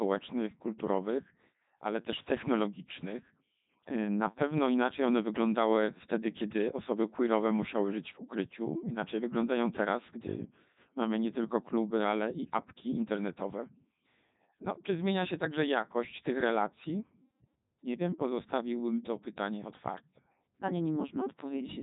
społecznych, kulturowych, ale też technologicznych. E, na pewno inaczej one wyglądały wtedy, kiedy osoby queerowe musiały żyć w ukryciu. Inaczej wyglądają teraz, gdy mamy nie tylko kluby, ale i apki internetowe. No, czy zmienia się także jakość tych relacji? Nie wiem, pozostawiłbym to pytanie otwarte. Na nie nie można odpowiedzieć.